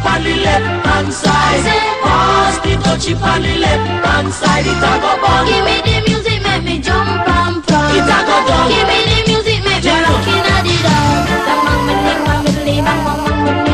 on the left hand side Pass the dutchie on the left hand side It's a go bun Give me the music, make me jump